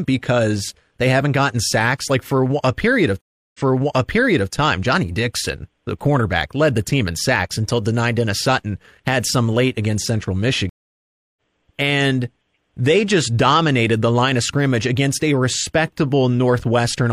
because they haven't gotten sacks. Like for a period of time, Johnny Dixon, the cornerback, led the team in sacks until Dani Dennis-Sutton had some late against Central Michigan. And they just dominated the line of scrimmage against a respectable Northwestern